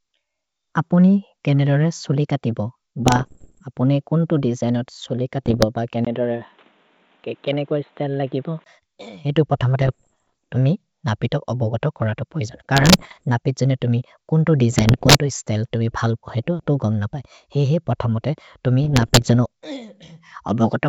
अप्नि केनेदरे सुलि कतिब ब अप्ने कुन्तु दिजैनत् सुलि कतिब ब केनेदरे केनेको स्तेल् लगिब हेतु पथमते तुमि नपितो अभगतो करतो पैजन्। करन् नपित् जने तुमि कुन्तु दिजैन्, कुन्तु स्तेल् तुमि फल् को हेतु तो गन् न पै। हे हे पथमते तुमि नपित् जनो अभगतो